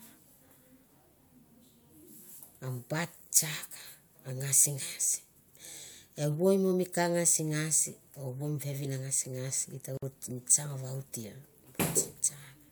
o bait tsak, a ngaasingas, o evoi mi vevin ngasingas i ta oit na tsang vaute ne mi tsingtsang.